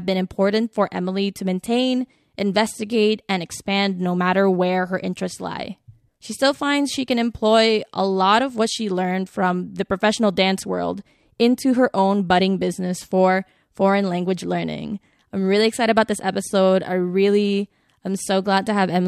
been important for Emily to maintain, investigate, and expand no matter where her interests lie. She still finds she can employ a lot of what she learned from the professional dance world into her own budding business for foreign language learning. I'm really excited about this episode. I really am so glad to have Emily